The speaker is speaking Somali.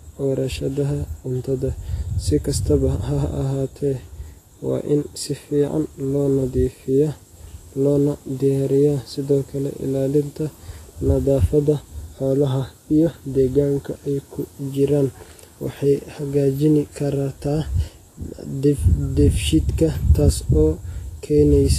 warshadaha cuntada, si kastaba ha ahaatee waa in si fiican loo nadiifiyaa loona diyaariyaa. Sidoo kale, ilaalinta nadaafadda xoolaha iyo deegaanka ay ku jiraan waxay hagaajin kartaa dheefshiidka, taas oo keenaysa